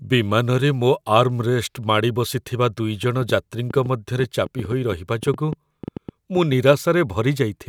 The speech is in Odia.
ବିମାନରେ ମୋ ଆର୍ମରେଷ୍ଟ ମାଡ଼ିବସିଥିବା ଦୁଇଜଣ ଯାତ୍ରୀଙ୍କ ମଧ୍ୟରେ ଚାପି ହୋଇ ରହିବା ଯୋଗୁଁ ମୁଁ ନିରାଶାରେ ଭରି ଯାଇଥିଲି।